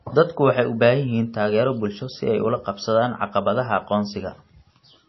Dadku waxay u baahan yihiin taageero bulsho si ay ula qabsadaan caqabadaha aqoonsiga.